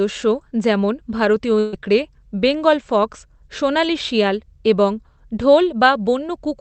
সদস্য যেমন ভারতীয় নেকড়ে, বেঙ্গল ফক্স, সোনালি শিয়াল এবং ঢোল বা বন্য